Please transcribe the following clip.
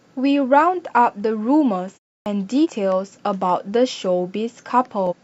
we round up the rumours and details about the showbiz couple